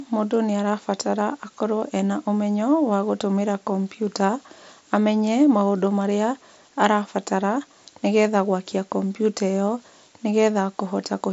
mũndũ nĩ arabatara akorwo ena ũmenyo wa gũtũmĩra kompiuta, amenye maũndũ marĩa arabata, nĩgetha gwakia kompiuta ĩyo, nĩgetha kũhota